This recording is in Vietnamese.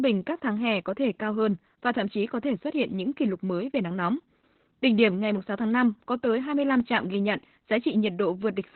bình các tháng hè có thể cao hơn, và thậm chí có thể xuất hiện những kỷ lục mới về nắng nóng. Đỉnh điểm ngày 6 tháng 5 có tới 25 trạm ghi nhận giá trị nhiệt độ vượt lịch